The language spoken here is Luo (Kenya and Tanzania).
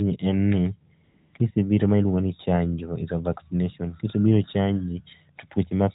en ni kisebiro ma iluong'o ni chanjo is avacination kisebiro ochanji to tuoche to